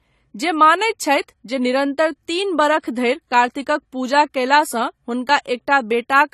जे मानैत छथि जे निरन्तर तीन बरख धरि कार्तिकक पूजा कयलासँ हुनका एकटा बेटाक